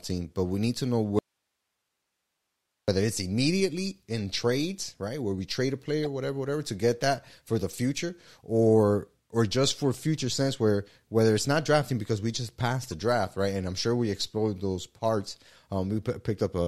team, but we need to know where whether it's immediately in trades, right, where we trade a player, whatever, whatever, to get that for the future, or or just for future sense where whether it's not drafting because we just passed the draft right and i'm sure we explored those parts um, we p- picked up a